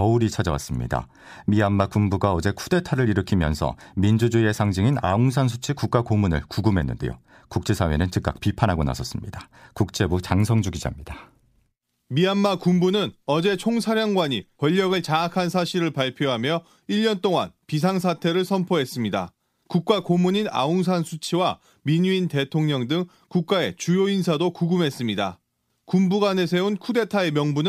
겨울이 찾아왔습니다. 미얀마 군부가 어제 쿠데타를 일으키면서 민주주의의 상징인 아웅산 수치 국가 고문을 구금했는데요. 국제사회는 즉각 비판하고 나섰습니다. 국제부 장성주 기자입니다. 미얀마 군부는 어제 총사령관이 권력을 장악한 사실을 발표하며 1년 동안 비상사태를 선포했습니다. 국가 고문인 아웅산 수치와 민유인 대통령 등 국가의 주요 인사도 구금했습니다. 군부가 내세운 쿠데타의 명분은